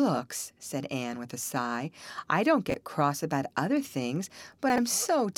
looks, said Anne with a sigh. I don't get cross about other things, but I'm so